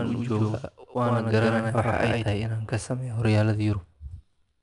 u joogaa, waana garanayaa waxa ay tahay inaan ka sameeyo horyaalada Yurub.